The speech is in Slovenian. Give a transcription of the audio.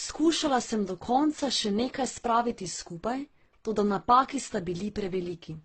Skušala sem do konca še nekaj spraviti skupaj, toda napaki sta bili preveliki.